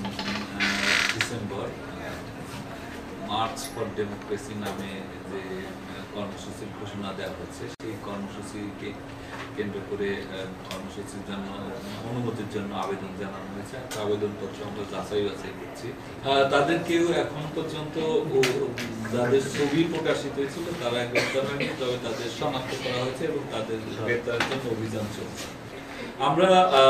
December March for democracy নামে যে কর্মসূচির ঘোষণা দেওয়া হচ্ছে সেই কর্মসূচিকে কেন্দ্র করে কর্মসূচির জন্য অনুমতির জন্য আবেদন জানানো হয়েছে একটা আবেদনপত্র আমরা যাচাই বাছাই করছি তাদের কেউ এখন পর্যন্ত যাদের ছবি প্রকাশিত হয়েছিল তারা গ্রেপ্তার হয়নি তবে তাদের শনাক্ত করা হয়েছে এবং তাদের গ্রেপ্তারের জন্য অভিযান চলছে আমরা